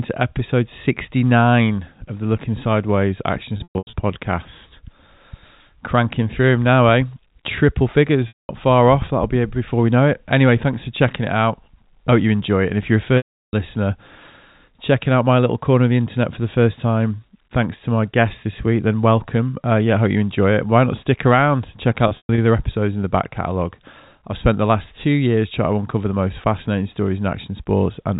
to episode 69 of the Looking Sideways Action Sports podcast. Cranking through them now, eh? Triple figures, not far off. That'll be it before we know it. Anyway, thanks for checking it out. I hope you enjoy it. And if you're a first listener, checking out my little corner of the internet for the first time, thanks to my guest this week, then welcome. Uh, yeah, I hope you enjoy it. Why not stick around? Check out some of the other episodes in the back catalogue. I've spent the last two years trying to uncover the most fascinating stories in action sports and